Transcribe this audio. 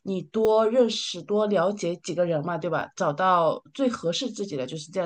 你多认识、多了解几个人嘛，对吧？找到最合适自己的，就是这